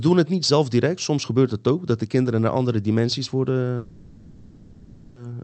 doen het niet zelf direct. Soms gebeurt het ook dat de kinderen naar andere dimensies worden